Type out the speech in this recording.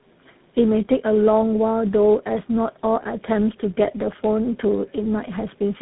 IT may take A long while though as not all attempts to get the phone to ignite has been